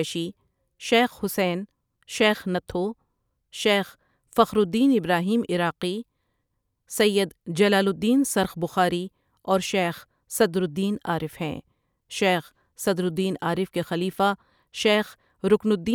Qureshi, Sheikh Hussain, Sheikh Nathu, Sheikh Fakhruddin Ibrahim Iraqi ,Syed Jalaluddin Surkh Bukhari اور Sheikh Sadruddin Arif ہیں شیخ صدرالدین عارف کے خلیفہ شیخ رُکن الدین